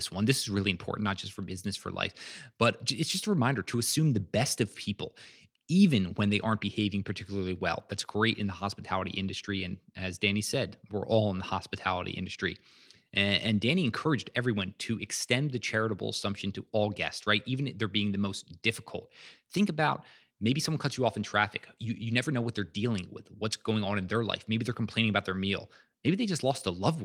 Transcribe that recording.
this one. This is really important, not just for business, for life, but it's just a reminder to assume the best of people even when they aren't behaving particularly well. That's great in the hospitality industry. And as Danny said, we're all in the hospitality industry. And Danny encouraged everyone to extend the charitable assumption to all guests, right? Even if they're being the most difficult. Think about maybe someone cuts you off in traffic. You, you never know what they're dealing with, what's going on in their life. Maybe they're complaining about their meal. Maybe they just lost a loved